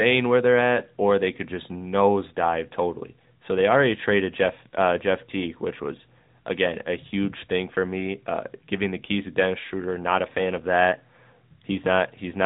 staying where they're at, or they could just nosedive totally. So they already traded Jeff uh, Jeff Teague, which was again a huge thing for me. Uh, giving the keys to Dennis Schroeder, not a fan of that. He's not. He's